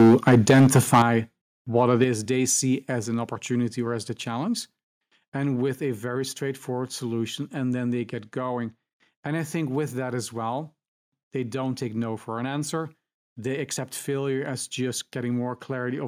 identify what it is they see as an opportunity or as the challenge and with a very straightforward solution and then they get going and i think with that as well they don't take no for an answer they accept failure as just getting more clarity of